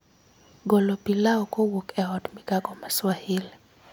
Golo pilau kowuok e od migago ma swahili